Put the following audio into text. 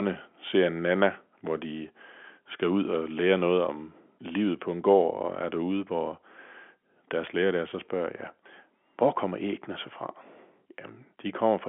børneserien Nana, hvor de skal ud og lære noget om livet på en gård, og er derude, hvor deres lærer der, så spørger jeg, hvor kommer æggene så fra? Jamen, de kommer fra